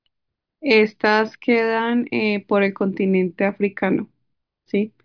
Estas quedan eh, por el continente africano, ¿sí?